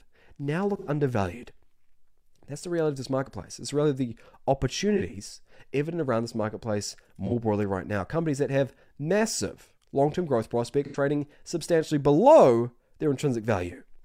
now look undervalued. That's the reality of this marketplace. It's really the opportunities evident around this marketplace more broadly right now. Companies that have massive long term growth prospects trading substantially below their intrinsic value.